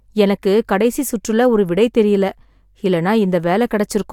எனக்கு கடைசி சுற்றுல ஒரு விடை தெரில, இல்லைன்னா இந்த வேலை கிடைச்சுருக்கும்.